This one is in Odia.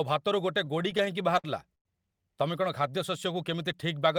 ଭାତରୁ ଗୋଟେ ଗୋଡ଼ି କାହିଁକି ବାହାରିଲା? ତମେ କ'ଣ ଖାଦ୍ୟଶସ୍ୟକୁ କେମିତି ଠିକ୍ ବାଗରେ